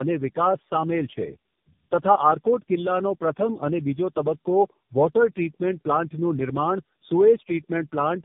અને વિકાસ સામેલ છે તથા આરકોટ કિલ્લાનો પ્રથમ અને બીજો તબક્કો વોટર ટ્રીટમેન્ટ પ્લાન્ટનું નિર્માણ સુએઝ ટ્રીટમેન્ટ પ્લાન્ટ